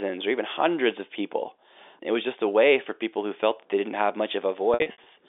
or even hundreds of people it was just a way for people who felt they didn't have much of a voice